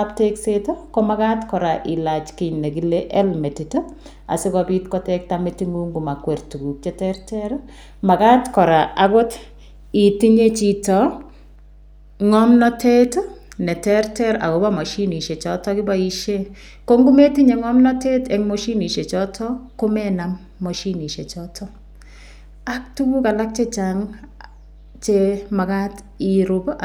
tekset komakat kora ilach kii nekile elmetit asikobit kotekta meting'ung komakwer tukuk cheterter makat kora akot itinye chito ng'omnotet neterter akobo mashinishe choto kiboishe ko ngometinye ng'omnotet eng' moshinishe choto komenam moshinishe choto ak tukuk alak chechang' chemakat irub